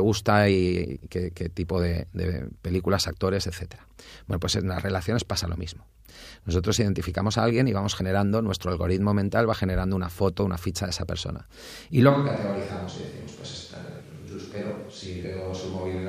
gusta y qué, tipo de, de películas, actores, etc. Bueno, pues en las relaciones pasa lo mismo. Nosotros identificamos a alguien y vamos generando, nuestro algoritmo mental va generando una foto, una ficha de esa persona. Y lo categorizamos y decimos, pues este es un chusquero, si veo su móvil en